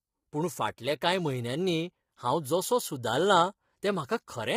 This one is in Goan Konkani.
पूण फाटल्या कांय म्हयन्यांनी हांव जसो सुदारलां तें म्हाका खरेंच